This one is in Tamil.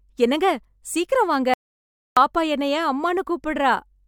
என்னங்க, சீக்கிரம் வாங்க பாப்பா என்னய அம்மான்னு கூப்பிடறா.